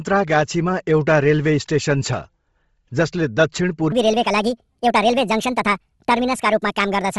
सन्त्रागाछीमा एउटा railway station छ जसले दक्षिण पूर्वी रेलवेका लागि एउटा रेलवे जङ्क्सन तथा टर्मिनसका रूपमा काम गर्दछ।